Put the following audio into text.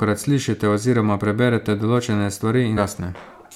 slišite oziroma preberete določene stvari jasne.